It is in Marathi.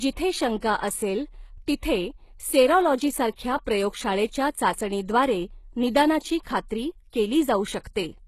जिथे शंका असेल तिथे सेरॉलॉजीसारख्या प्रयोगशाळेच्या चाचणीद्वारे निदानाची खात्री केली जाऊ शकते.